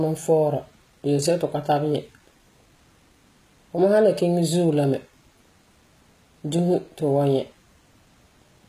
fɔɔra, yelesi'a ti fu ka tabelɛ nyɛ. Fu san le kiŋɛ zui la me, dusi ti fu wan nyɛ.